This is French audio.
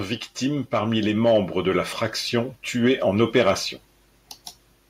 victime parmi les membres de la fraction tuée en opération.